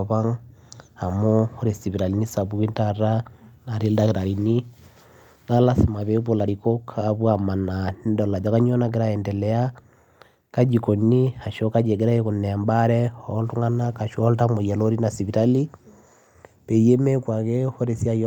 ang amuu oree isipitalini sapukin naatii ildakitarini na lazima peyiee epuo ilarikok amaana nedol ajoo kanyioo nagiraa andelea kaji egira embaree aikunarii peyiee meeku